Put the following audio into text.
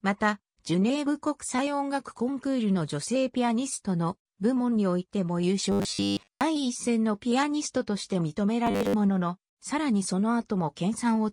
また、ジュネーブ国際音楽コンクールの女性ピアニストの部門においても優勝し、第一線のピアニストとして認められるものの、さらにその後も研鑽を